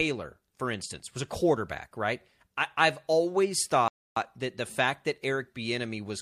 Taylor, for instance, was a quarterback, right? I, have always thought that the fact that Eric Bieniemy was